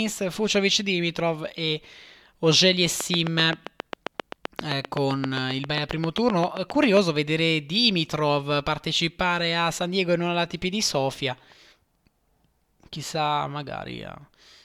Fucevic Dimitrov e Ogeli e Sim eh, con il Bay primo turno. Curioso vedere Dimitrov partecipare a San Diego e non all'ATP di Sofia. Chissà, magari ha